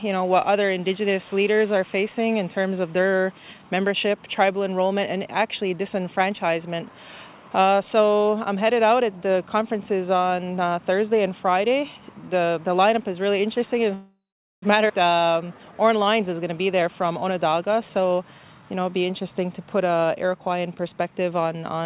you know, what other indigenous leaders are facing in terms of their membership, tribal enrollment, and actually disenfranchisement. Uh, so I'm headed out at the conferences on uh, Thursday and Friday. The, the lineup is really interesting. As a matter um, Oren Lyons is going to be there from Onondaga. So you know, it'd be interesting to put a Iroquoian perspective on, on